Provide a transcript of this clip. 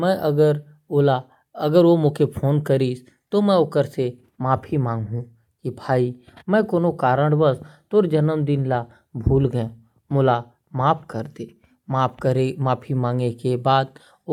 । तो मैं ओकर से माफी मांगू कि मोर से गलती होगीस है मो के माफ करदे। और माफी